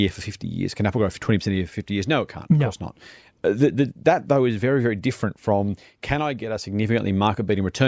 year for 50 years? Can Apple grow for 20% a year for 50 years? No, it can't. Of no. course not the, the, that though is very very different from can I get a significantly market beating return